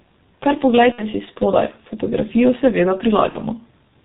Kar poglejte si spodaj, fotografijo seveda prilagamo.